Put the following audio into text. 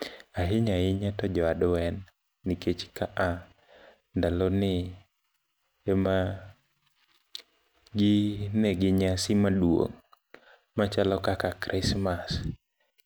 Ahinya hinya to jo adwen, nikech kaa ndaloni ema ginegi nyasi maduong' machalo kaka krismas